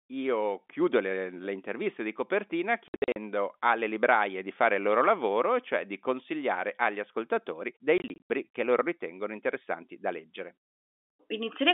io chiudo le, le, interviste di copertina chiedendo alle libraie di fare il loro lavoro, cioè di consigliare agli ascoltatori dei libri che loro ritengono interessanti da leggere. Inizierei